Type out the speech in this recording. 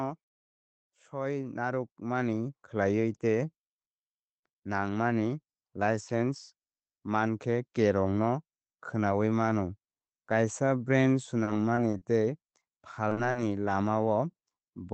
no swi narwkmani khlaiwi tei nangmani license mankhe kerong no khwnawi mano. Kaisa brand swnammani tei phalnani lamao